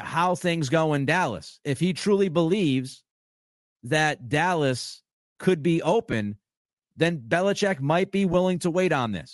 how things go in Dallas? If he truly believes that Dallas could be open, then Belichick might be willing to wait on this.